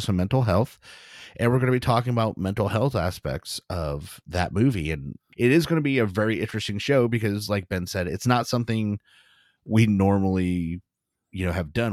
in mental health, and we're going to be talking about mental health aspects of that movie. And it is going to be a very interesting show because, like Ben said, it's not something we normally you know have done